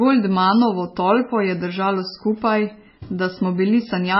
Goldmanovo tolpo je držalo skupaj, da smo bili sanjači